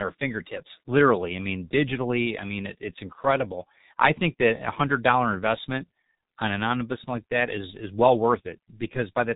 our fingertips, literally. I mean, digitally. I mean, it, it's incredible. I think that a hundred dollar investment on an omnibus like that is is well worth it because by the